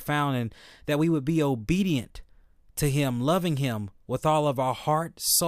found, and that we would be obedient to Him, loving Him with all of our heart,